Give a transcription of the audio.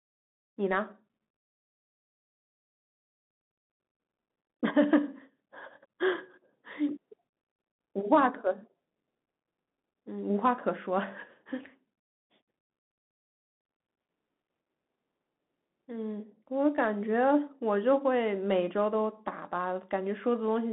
你呢？无话可，嗯，无话可说。嗯，我感觉我就会每周都打吧，感觉说的东西